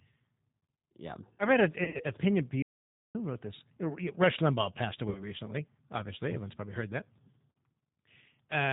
yeah i read an opinion piece who wrote this rush limbaugh passed away recently obviously everyone's probably heard that uh,